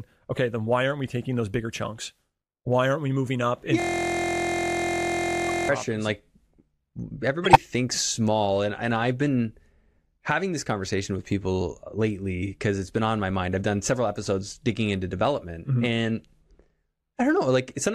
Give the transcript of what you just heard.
okay, then why aren't we taking those bigger chunks? Why aren't we moving up into progression. Like everybody thinks small, and and I've been having this conversation with people lately because it's been on my mind. I've done several episodes digging into development, mm-hmm. and I don't know. Like sometimes